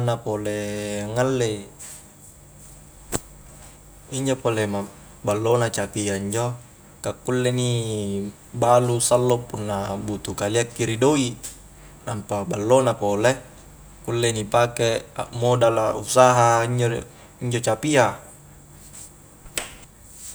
pole ngallei injo pole ballona capia injo ka kule ni balu sallo punna butuh kalia ki ri doik nampa ballo na pole kulle ni pake akmodala usaha injo injo capia